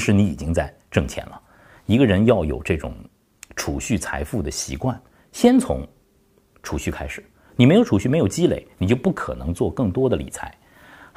实你已经在挣钱了。一个人要有这种储蓄财富的习惯，先从储蓄开始。你没有储蓄，没有积累，你就不可能做更多的理财。